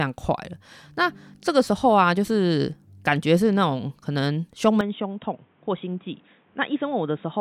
常快了。那这个时候啊，就是感觉是那种可能胸闷、胸痛或心悸。那医生问我的时